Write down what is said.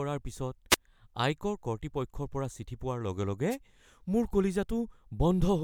কৰাৰ পিছত আয়কৰ কৰ্তৃপক্ষৰ পৰা চিঠি পোৱাৰ লগে লগে মোৰ কলিজাটো বন্ধ